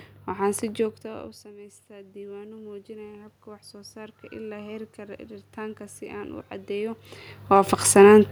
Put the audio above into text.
Waxaan si joogto ah u samaystaa diiwaanno muujinaya habka wax soo saarka ilaa heerka raritaanka si aan u caddeeyo waafaqsanaanta.